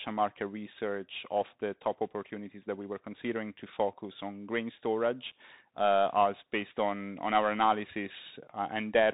market research of the top opportunities that we were considering to focus on grain storage uh, us based on, on our analysis uh, and that